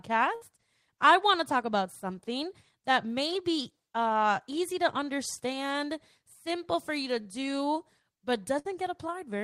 podcast. I want to talk about something that may be uh, easy to understand, simple for you to do, but doesn't get applied very